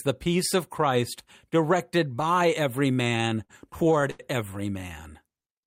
the peace of Christ directed by every man toward every man.